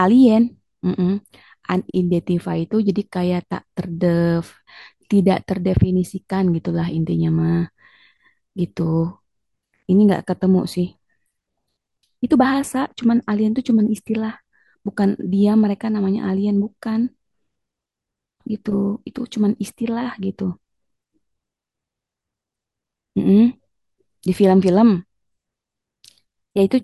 alien. Mm-mm. Unidentified itu jadi kayak tak terdef tidak terdefinisikan gitulah intinya mah gitu. Ini nggak ketemu sih. Itu bahasa, cuman alien tuh cuman istilah. Bukan dia mereka namanya alien bukan. gitu itu cuman istilah gitu Mm-mm. di film-film ya itu